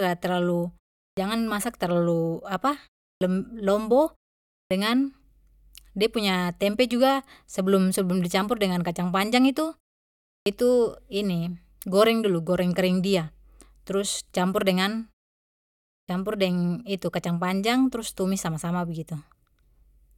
tra terlalu jangan masak terlalu apa lem lombo dengan de pu tempe juga sebelum sebelum di campur dengan kacang panjang tuh itu ini goreng dulu goreng kering dia trus campur dengan campur deng kacang panjang trus tumis sama sama begitu